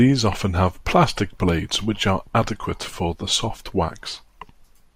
These often have plastic blades, which are adequate for the soft wax.